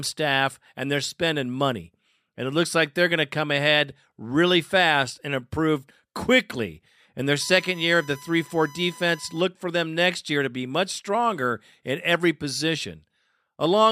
staff, and they're spending money. And it looks like they're going to come ahead really fast and improve quickly in their second year of the 3 4 defense, look for them next year to be much stronger in every position. Along